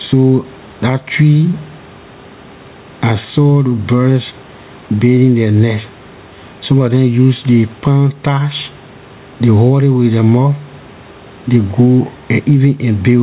so dah tree I saw those birds building their nest some of them use ley palm tarsh dey hurl it with their mouth they go and even and build